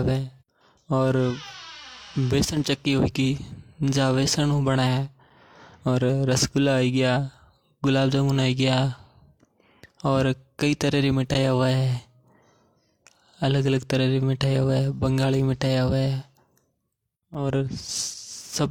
सबा हु ज्यादा रसमलाई पसंद करु माणे रसमलाई खवा में घणो माजो आवे और